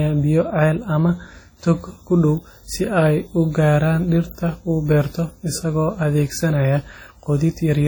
biyo ceel ama tog ku dhow si ay u gaaraan dhirta uu beerto isagoo adeegsanaya qodid yaryar